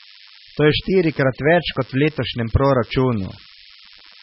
To je štirikrat več kot v letošnjem proračunu.